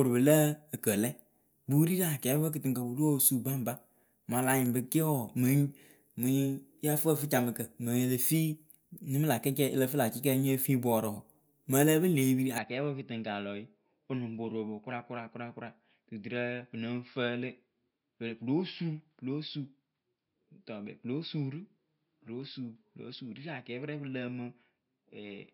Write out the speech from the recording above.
korupɨ lǝ ǝkǝlɛ wɨ wɨrɨ rɨ akpǝ we kɨtɨŋkǝ pɨ loh suu baŋba malanyɩŋ bɨ ke wɔɔ mɨŋ yǝ fɨ ǝfɨcamɨkǝ mɨŋ elefi nɨ mɨ lä kɩk ǝlǝfɨ lä cɩk nye fi bɔɔrǝ wɔɔ mɨŋ ǝ lǝ pɨ lǝpiri akpɨwe kɨtɨŋkalɔ we, o lɨŋ poropalɔ kʊrakʊra kʊrakʊra duturǝ pɨ lɨŋ fǝǝlɨ pɨ lóo suu pɨ lóo suu pɨ lóo suu pɨ lóo suu rɨ pɨ ri rɨ akpǝ rɛ pɨ lǝǝmɨ